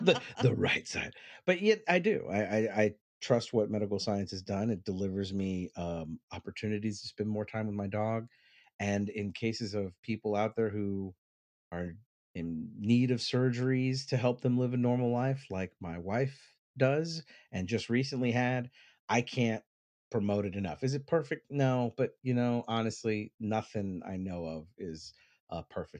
the, right side. But yet I do. I, I, I, trust what medical science has done. It delivers me um, opportunities to spend more time with my dog. And in cases of people out there who are in need of surgeries to help them live a normal life, like my wife does and just recently had, I can't promote it enough. Is it perfect? No. But, you know, honestly, nothing I know of is uh, perfect